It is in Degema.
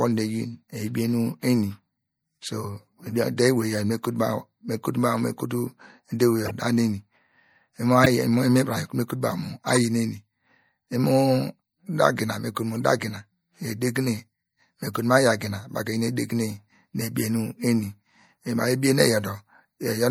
nu eyin eyi bienu eni so mi mo ude eweyor me kotu baw me kotu ude eweyor mam mu, imu da neni, imivuram me kotu baw imo ayi neni, imo da gina me kotu mu da gina, edegne me kotu mu imo- aya gina baw ka eyi nu edegne nu ebie nu eni, ena ebie nu eyor dor ena